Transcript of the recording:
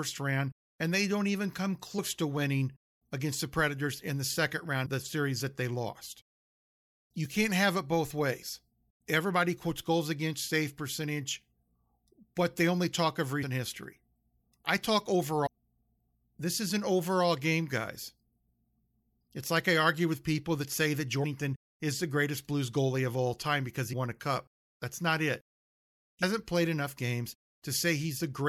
round, and they don't even come close to winning against the Predators in the second round the series that they lost. You can't have it both ways. Everybody quotes goals against, save percentage, but they only talk of recent history. I talk overall. This is an overall game, guys. It's like I argue with people that say that Jordan Binnington is the greatest Blues goalie of all time because he won a cup. That's not it. He hasn't played enough games to say he's the